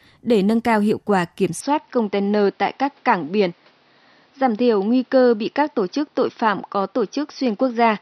để nâng cao hiệu quả kiểm soát container tại các cảng biển, giảm thiểu nguy cơ bị các tổ chức tội phạm có tổ chức xuyên quốc gia